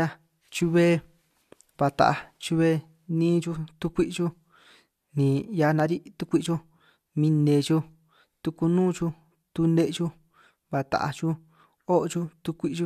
chube ba taaj chube niin chuj tukwi' chuj ni hiaj nari' tukwi xuj, min nne xuj tukunun xuj tunej xuj ba taaj xuj o' xuj tukwi' xuj